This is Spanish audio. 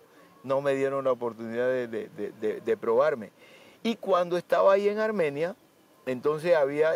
no me dieron la oportunidad de, probarme. Y cuando estaba ahí en Armenia, entonces había